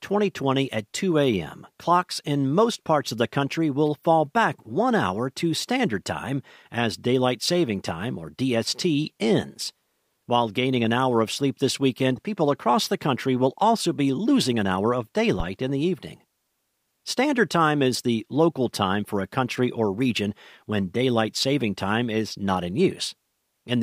2020, at 2 a.m., clocks in most parts of the country will fall back one hour to Standard Time as Daylight Saving Time, or DST, ends. While gaining an hour of sleep this weekend, people across the country will also be losing an hour of daylight in the evening. Standard Time is the local time for a country or region when daylight saving time is not in use. In